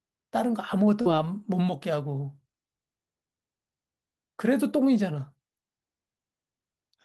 다른 거 아무것도 안, 못 먹게 하고. 그래도 똥이잖아.